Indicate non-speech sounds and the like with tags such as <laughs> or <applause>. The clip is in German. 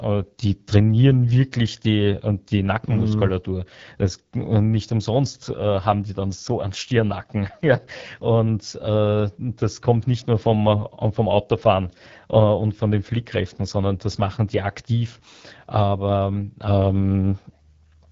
äh, die trainieren wirklich die, die Nackenmuskulatur. Das, mhm. und nicht umsonst äh, haben die dann so einen Stirnacken. <laughs> ja. Und äh, das kommt nicht nur vom, äh, vom Autofahren und von den Flickkräften, sondern das machen die aktiv. Aber ähm,